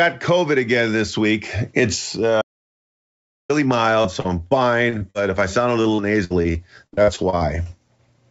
got COVID again this week. It's, uh, really mild, so I'm fine. But if I sound a little nasally, that's why.